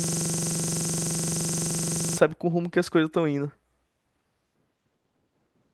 sabe, com o rumo que as coisas estão indo.